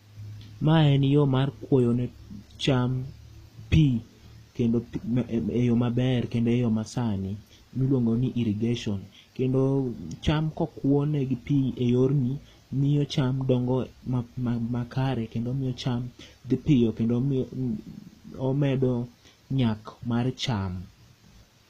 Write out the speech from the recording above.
Ma en yo maber mar kwoyo ne cham pi kendo eyo maber, kendo eyo ma sani miluongo ni irrigation. Kendo cham kokwo negi pi e yorni miyo cham dongo makare kendo omiyo cham dhi piyo kendo omedo nyak mar cham.